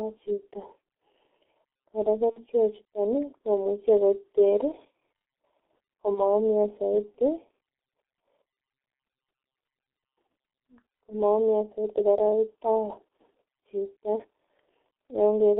chito. Kora kerichek chuton ih komuche koter ih komaumian soiti komaumian soiti koroitab chito yon